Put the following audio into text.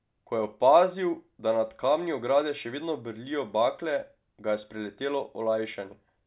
Ko je opazil, da nad kamni ograde še vedno brlijo bakle, ga je spreletelo olajšanje.